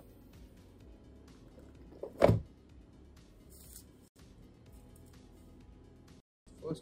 first